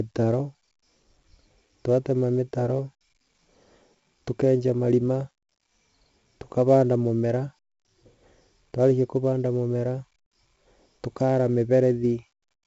mĩtaro, twatema mĩtaro tũkenja marima, tũkabanda mũmera, twarĩkĩa kũbanda mũmera, tũkara mĩberethi